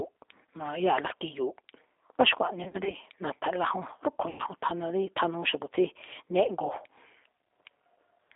mbayáa la ski̱yu̱u̱ꞌ. Mbá xkuaꞌnii má dí na̱tha̱nꞌlaꞌ jún. Rúꞌkho̱ ñajuun thana, dí thanuu xa̱bo̱ tsí néꞌngo̱o̱.